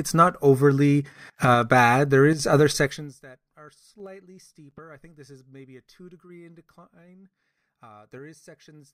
It's not overly uh, bad. There is other sections that are slightly steeper. I think this is maybe a two degree in decline. Uh, there is sections